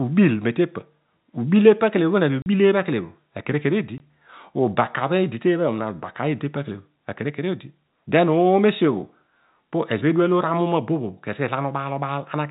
ubil, ubil epakele na arubil eebhakele akere kere odi. Obakabho idi teebha no obakabho idi tepakele akere kere odi ihen oome esi obho ezobho eedi arumuum abobh o kezo kezo lo ana ubaal ezobho ana